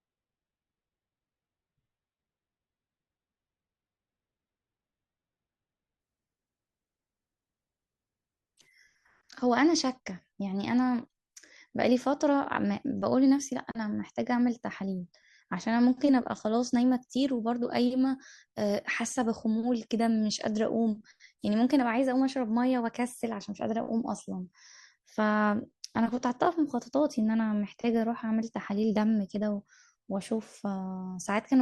هو انا شاكه يعني انا بقالي فتره عم- بقول لنفسي لا انا محتاجه اعمل تحاليل عشان انا ممكن ابقى خلاص نايمه كتير وبرضو قايمه آه، حاسه بخمول كده مش قادره اقوم يعني ممكن ابقى عايزه اقوم اشرب ميه واكسل عشان مش قادره اقوم اصلا فانا كنت حاطاها في مخططاتي ان انا محتاجه اروح اعمل تحاليل دم كده و- واشوف آه، ساعات كانوا